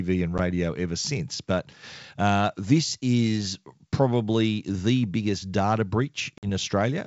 TV and radio ever since. But uh, this is probably the biggest data breach in Australia,